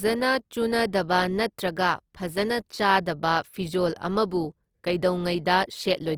ꯐꯖꯅ ꯆꯨꯅꯗꯕ ꯅꯠꯇ꯭ꯔꯒ ꯐꯖꯅ ꯆꯥꯗꯕ ꯐꯤꯖꯣꯜ ꯑꯃꯕꯨ ꯀꯩꯗꯧꯉꯩꯗ ꯁꯦꯠꯂꯣꯏꯗꯕꯅꯤ꯫